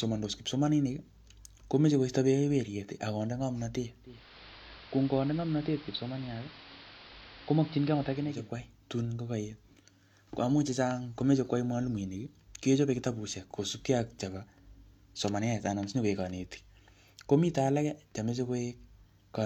ngosomandos kipsomaninik, komeche koisto berberiet akonde ngomnotet. Ko ngonde ngomnotet kipsomaniat, komakchinkei angot akine kiy nemeche kwai tun ko kaet. Ko amuu chechang komeche kwai mwalimuinik, kechope kitabusiek kosubkei ak chebo somanet anan sinyikoek kanetik. Komite alake chemeche koek